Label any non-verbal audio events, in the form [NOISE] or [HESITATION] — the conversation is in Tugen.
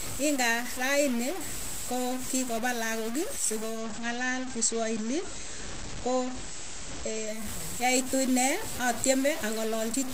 ingaa rainii koo kikapaa lagog sikoo nga'alal kiswahilii koo [HESITATION] yeituu inee atweme ang'ololchii